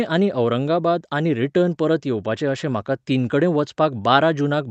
आनी औरंगाबाद आनी रिटर्न परत येवपाचें अशें म्हाका तीनकडेन वचपाक बारा जूनाक